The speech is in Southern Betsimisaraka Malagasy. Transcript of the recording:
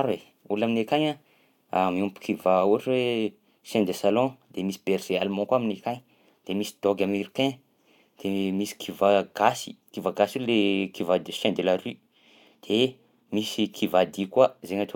e, olona aminay akagny miompy kivà ohatra hoe chien de salon de misy berger allemand koa aminay akagny, de misy dog americain, de misy kivà gasy, kivà gasy io le kivà de chien de la rue, de misy kivàdia koa zaigny atao